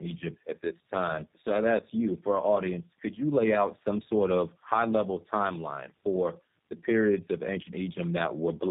Egypt at this time. So I'd ask you for our audience, could you lay out some sort of high level timeline for the periods of ancient Egypt that were